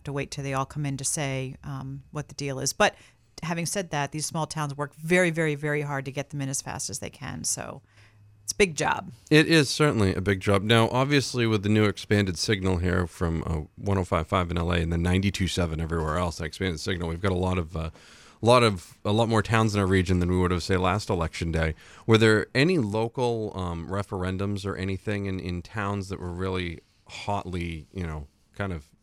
to wait till they all come in to say um, what the deal is. But having said that, these small towns work very, very, very hard to get them in as fast as they can. So it's a big job. It is certainly a big job. Now, obviously, with the new expanded signal here from uh, 105.5 in LA and then 92.7 everywhere else, that expanded signal, we've got a lot of. Uh, a lot of a lot more towns in our region than we would have say last election day. Were there any local um, referendums or anything in, in towns that were really hotly, you know, kind of